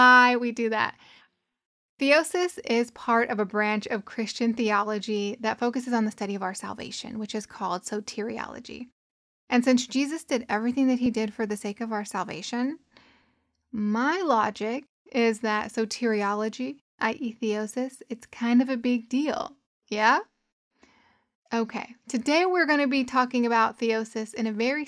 why we do that. Theosis is part of a branch of Christian theology that focuses on the study of our salvation, which is called soteriology. And since Jesus did everything that he did for the sake of our salvation, my logic is that soteriology, i.e., theosis, it's kind of a big deal. Yeah? Okay, today we're going to be talking about theosis in a very